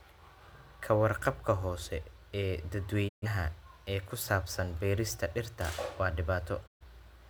Ka warqabka hoose ee dadweynaha ee ku saabsan beerista dhirta waa dhibaato.